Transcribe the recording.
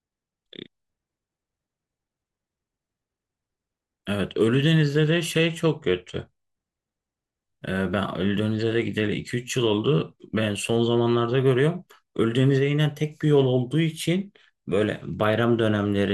Evet, Ölüdeniz'de de şey çok kötü. Ee, ben Ölüdeniz'e de gideli 2-3 yıl oldu. Ben son zamanlarda görüyorum. Ölüdeniz'e inen tek bir yol olduğu için böyle bayram dönemleridir,